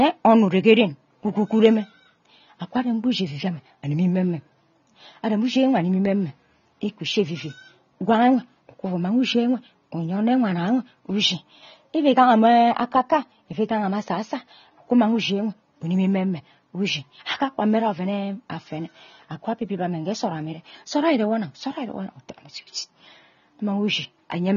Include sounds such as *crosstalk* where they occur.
nne onno ure ghe ren nwo ukughore mme *noise* akwa arem gba ushi evivie amme animi meme arem ushi ewe animi meme iku ishi evivie *noise* ngwang ayo umang ushi ewe unye onno wanna ushi isi gaha mme akaka mm asasa uku uman ushi enwe unimi meme ushi akaka mme ja oven afene akwa abibi amme mme nke nsod amme ire nsod ayo ire wo nnang nso ayo ire wo nnang amang ushi anye